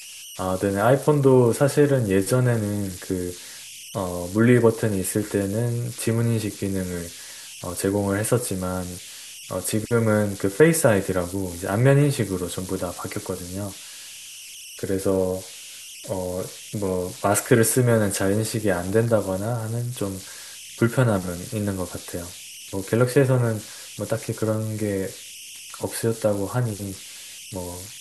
아, 네네. 아이폰도 사실은 예전에는 그, 어, 물리 버튼이 있을 때는 지문인식 기능을 어, 제공을 했었지만, 어, 지금은 그 페이스 아이디라고 이제 안면 인식으로 전부 다 바뀌었거든요. 그래서 어, 뭐, 마스크를 쓰면은 자인식이 안 된다거나 하는 좀 불편함은 있는 것 같아요. 뭐, 갤럭시에서는 뭐 딱히 그런 게 없으셨다고 하니, 뭐,